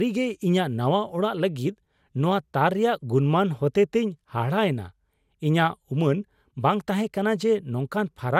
ᱜᱮ ᱤᱧᱟᱹᱜ ᱱᱟᱶᱟ ᱚᱲᱟᱜ ᱞᱟᱹᱜᱤᱫ ᱱᱚᱶᱟ ᱛᱟᱨ ᱨᱮᱭᱟᱜ ᱜᱩᱱᱢᱟᱱ ᱦᱚᱛᱮᱛᱮᱧ ᱦᱟᱦᱟᱲᱟᱜ ᱮᱱᱟ ᱾ ᱤᱧᱟᱹᱜ ᱩᱢᱟᱹᱱ ᱵᱟᱝ ᱛᱟᱦᱮᱸ ᱠᱟᱱᱟ ᱡᱮ ᱱᱚᱝᱠᱟ ᱯᱷᱟᱨᱟᱠ